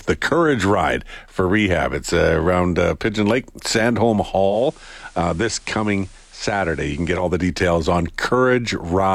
the courage ride for rehab. It's uh, around uh, Pigeon Lake, Sandholm Hall, uh, this coming Saturday. You can get all the details on courageride.ca.